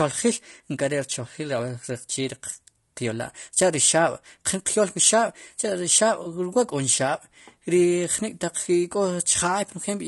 rcholjil nkare' rcholjil ri che riq yolla' sicha'ri xaab' jin qyol ri xaab' ri wa' k'o nxaab' ri jnik'ri ik'o chjaay por ejemplo